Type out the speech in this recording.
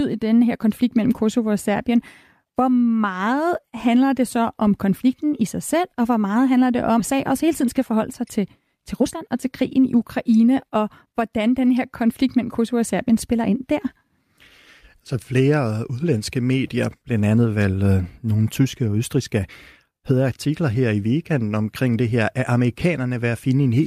i den her konflikt mellem Kosovo og Serbien, hvor meget handler det så om konflikten i sig selv, og hvor meget handler det om, USA også hele tiden skal forholde sig til, til Rusland og til krigen i Ukraine, og hvordan den her konflikt mellem Kosovo og Serbien spiller ind der? Så altså, flere udlandske medier, blandt andet vel øh, nogle tyske og østriske, havde artikler her i weekenden omkring det her, at amerikanerne vil finde en helt